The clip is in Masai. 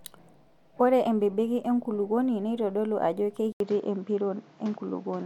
Ore embebeki enkulukuoni neitodolu ajo keikiti empiron enkulukuoni.